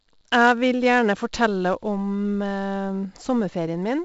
Jeg vil gjerne fortelle om sommerferien min.